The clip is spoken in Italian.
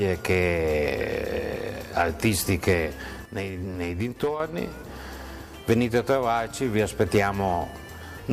che eh, artistiche nei, nei dintorni. Venite a trovarci, vi aspettiamo